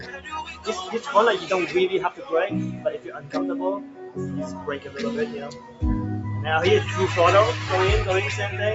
This, this one, like you don't really have to brake, but if you're uncomfortable, just break a little bit, you know. now here, through throttle, go in, go in, same thing,